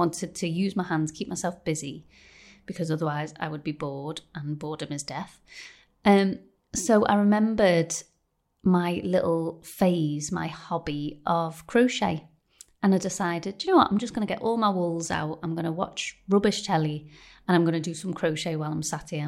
wanted to use my hands, keep myself busy because otherwise I would be bored and boredom is death. Um, so I remembered my little phase, my hobby of crochet. And I decided, you know what, I'm just going to get all my wools out. I'm going to watch rubbish telly and I'm going to do some crochet while I'm sat here.